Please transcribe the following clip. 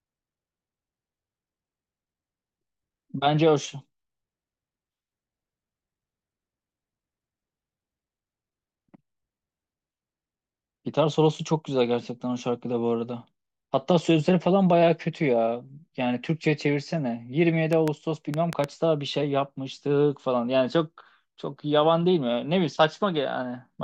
Bence o şu. Gitar solosu çok güzel gerçekten o şarkıda bu arada. Hatta sözleri falan bayağı kötü ya. Yani Türkçe'ye çevirsene. 27 Ağustos bilmem kaçta bir şey yapmıştık falan. Yani çok çok yavan değil mi? Ne bileyim saçma ge- yani.